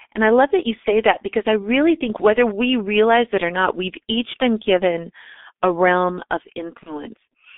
And I love that you say that because I really think whether we realize it or not, we've each been given a realm of influence.